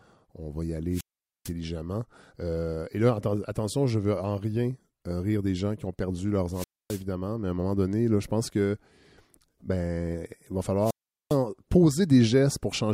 on va y aller intelligemment. Euh, et là, attention, je veux en rien euh, rire des gens qui ont perdu leurs évidemment, mais à un moment donné, là, je pense que ben, il va falloir poser des gestes pour changer